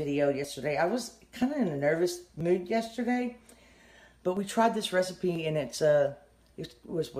video yesterday. I was kind of in a nervous mood yesterday, but we tried this recipe, and it's a, uh, it was